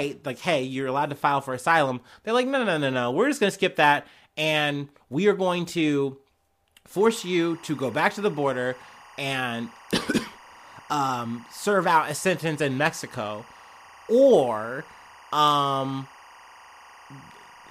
right, like, hey, you're allowed to file for asylum. They're like, no, no, no, no, we're just going to skip that. And we are going to force you to go back to the border and um, serve out a sentence in Mexico or um,